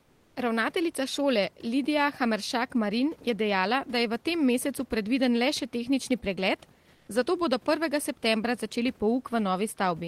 Ravnateljica šole Lidija Hameršak Marin je dejala, da je v tem mesecu predviden le še tehnični pregled, zato bodo prvega septembra začeli pouk v novi stavbi.